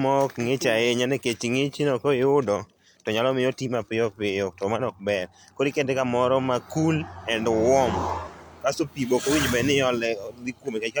ok ngich ahinya nikech ng'ich no koyudo to nyalo miyo otii mapiyo to mano ok ber. Koro ikete kamoro ma cool and warm. Asto pii be ok owinjo bedni iole, dhi kuome, ka